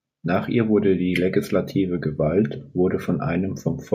Nach ihr wurde die legislative Gewalt wurde von einem vom Volk